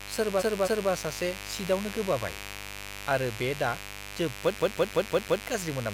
सोरबा सासे सीटआवनो गोबाबाय आरो बे दा जोबोद गाज्रि